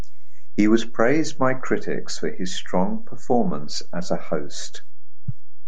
He was praised by critics for his strong performance as a host.